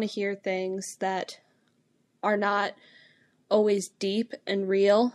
to hear things that are not always deep and real,